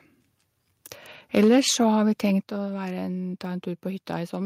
Ellers så har vi tenkt å være en ta en tur på hytta i